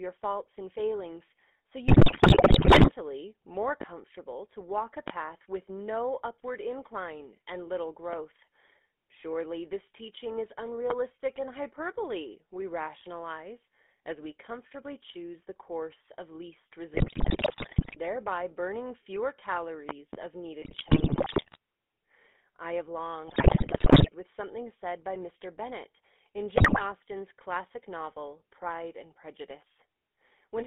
your faults and failings, so you may find it mentally more comfortable to walk a path with no upward incline and little growth. Surely this teaching is unrealistic and hyperbole, we rationalize, as we comfortably choose the course of least resistance, thereby burning fewer calories of needed change. I have long identified with something said by Mr. Bennett in Jane Austen's classic novel, Pride and Prejudice. When